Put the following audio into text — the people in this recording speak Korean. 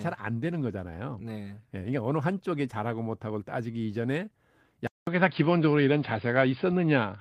잘안 되는 거잖아요. 네. 예, 그러니까 어느 한쪽이 잘하고 못하고 따지기 이전에 양쪽에 다 기본적으로 이런 자세가 있었느냐 하는 걸